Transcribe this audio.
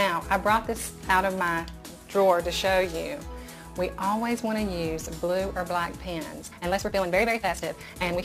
Now, I brought this out of my drawer to show you. We always want to use blue or black pens unless we're feeling very, very festive and we